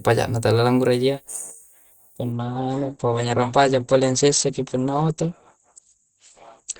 paja'na tala langngura ji iyya punna anuyya, pa'banyarang paja' pole ansessaki punna oto.